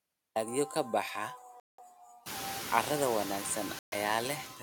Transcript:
Dalagyada ka baxa carrada wanaagsan ayaa leh